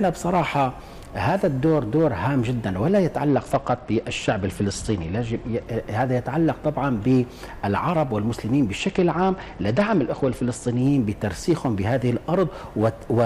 بصراحة هذا الدور دور هام جدا ولا يتعلق فقط بالشعب الفلسطيني هذا يتعلق طبعا بالعرب والمسلمين بشكل عام لدعم الأخوة الفلسطينيين بترسيخهم بهذه الأرض